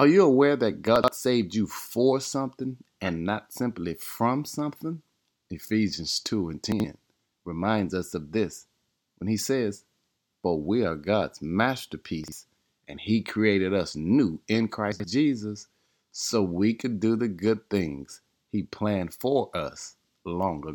Are you aware that God saved you for something and not simply from something? Ephesians 2 and 10 reminds us of this when he says, For we are God's masterpiece, and he created us new in Christ Jesus so we could do the good things he planned for us long